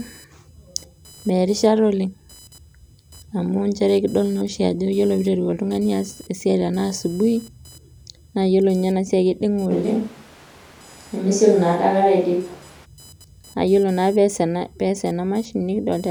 meya erishata oleng amu kiyiolo naa ajo nchere yiolo pee eiteru oltungani aas asidai asubuhi naa yiolo ninye ena siai keidinga oleng nemesioki naa adaikata aidip naa yiolo naa tenes tena mashini nikidolita